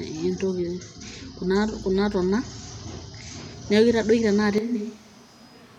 kuuna tona, niaku keitadoiki tanakata eene,